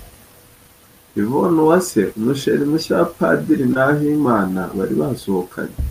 Yvonnes Uwase umu chrie mushya wa Padiri Nahimana, bari basohokanye